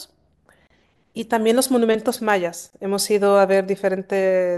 y también los monumentos mayas. Hemos ido a ver diferentes